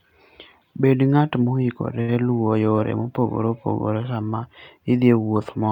Bed ng'at moikore luwo yore mopogore opogore sama idhi e wuoth